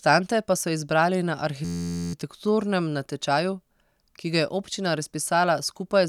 Projektante pa so izbrali na arhitekturnem natečaju, ki ga je občina razpisala skupaj